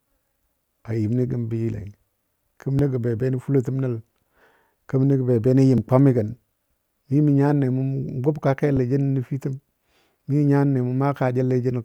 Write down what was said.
a yɨm nni gəm bə yɨlei. Kemənɔ gə be be nən fulotəm nəl, kemənɔ gə be be nə yɨm kwamigə. Mi mə nyanne mʊ gʊbka kelle jəno nəfitəm. Mi jə nyanne mʊ maa kaajəlle jəno